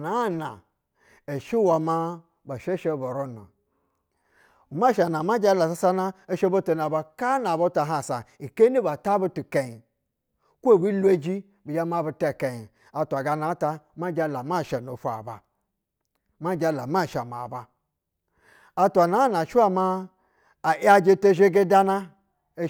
naa na ishɛ wɛ ma bu shɛ shɛ bu runa o. Umasha ma jala sasana ishɛ butu na ba ka ana butu a hansa keni bata butu kɛnyi kwo ebu iweji bizhɛ na ta ikɛnyi atwa ga na ta ma jala nofwo ba, ma jala ma sha ma ba. Atwa naa ne shɛ wɛ ma a yajɛ tizhigi dana ishɛ